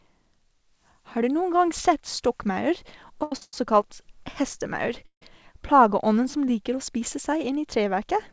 Har du noen gang sett stokkmaur, også kalt hestemaur, plageånden som liker å spise seg inn i treverket?